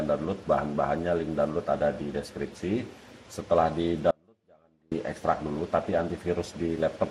download bahan-bahannya. Link download ada di deskripsi setelah di download di ekstrak dulu tapi antivirus di laptop